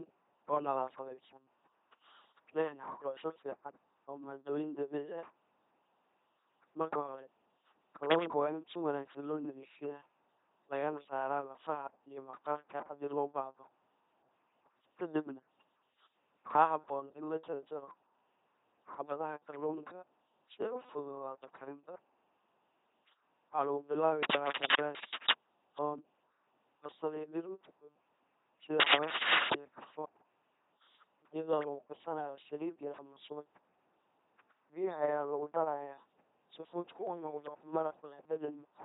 oo nadaafadeysan, lehna xulasho fiican oo maaddooyin dabiici ah. Marka hore, kalluunka waa in si wanaagsan loo nadiifiyaa lagana saaraa lafaha iyo maqaarka haddii loo baahdo. Kadibna, waxaa habboon in la jarjaro xabadaha kalluunka si ay u fududaato karinta. Waxaa lagu bilaabi karaa basbaas, toon, basal iyo dhir udgoon sida xawaashka iyo karfo, iyadoo lagu karsanayo saliid yar ama subag. Biyaha ayaa lagu darayaa si fudku u noqdo maraq leh dhadhan macaan,